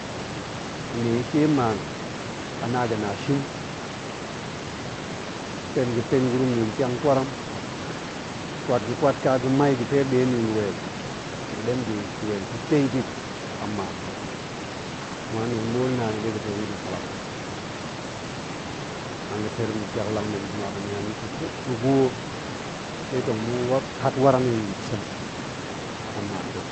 hen nɗe nong shie mma a na ga̱na shin, pen ga̱pen gurum nɗa̱a̱n tyang kwaram, kwat ga̱kwat ka ga̱mai ga̱e muop nɗe nɗa̱a̱n weel, nda ɗem de weel ta̱tei dip a mma ta̱, kuma hen nɗe nong ɓoolna̱a̱n yi, ɗega̱ pa̱ hen iri tallak ga̱ sek go yi naan ga̱ teer tyak lang men kuma ga̱ muan nni ta̱ta̱ ga̱ gwo ɗe tong ma̱wap, mapat warang yi nyit sem a mma ta̱.